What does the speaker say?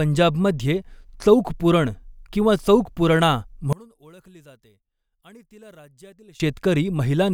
पंजाबमध्ये चौक पुरण किंवा चौकपुरणा म्हणून ओळखली जाते आणि तिला राज्यातील शेतकरी महिलांनी